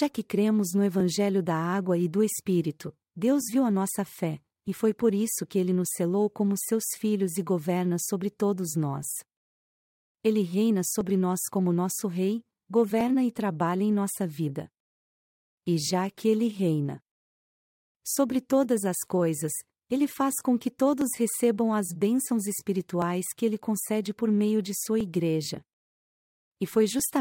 que cremos no Evangelho da Água e do Espírito, Deus viu a nossa fé, e foi por isso que ele nos selou como seus filhos e governa sobre todos nós. Ele reina sobre nós como nosso Rei, governa e trabalha em nossa vida. E já que ele reina sobre todas as coisas, ele faz com que todos recebam as bênçãos espirituais que ele concede por meio de sua igreja. E foi